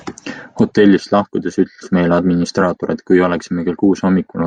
Hotellist lahkudes ütles meile administraator, et kui oleksime kell kuus hommikul